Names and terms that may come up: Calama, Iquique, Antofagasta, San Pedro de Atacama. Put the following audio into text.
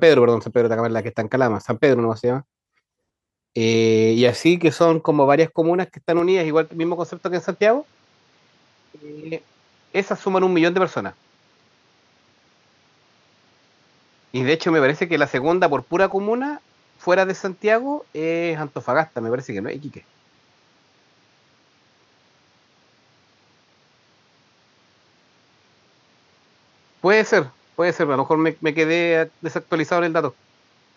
Pedro, perdón, San Pedro de Atacama es la que está en Calama, San Pedro no se llama. Eh, y así que son como varias comunas que están unidas, igual que el mismo concepto que en Santiago, eh, esas suman un millón de personas. Y de hecho me parece que la segunda por pura comuna, fuera de Santiago, es Antofagasta, me parece que no es Iquique. Puede ser, puede ser, a lo mejor me, me quedé desactualizado en el dato.